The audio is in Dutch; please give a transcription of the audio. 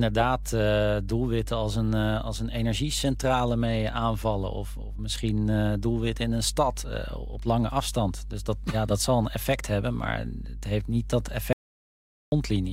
inderdaad eh, doelwitten als een, eh, als een energiecentrale mee aanvallen. Of, of misschien uh, doelwit in een stad op lange afstand. Dus dat, ja, dat zal een effect hebben, maar het heeft niet dat effect frontlinie,